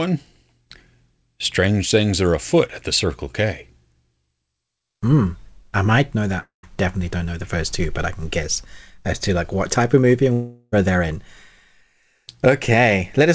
one. Strange things are afoot at the Circle K. Hmm. I might know that Definitely don't know the first two, but I can guess as to like what type of movie and era they're in. Okay, let us